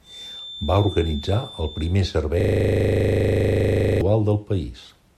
Va organitzar el primer servei mutual del país.